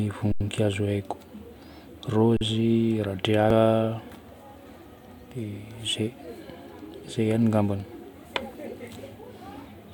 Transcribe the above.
voninkazo haiko: rôzy, radria, dia zay. Zay ihany ngambany.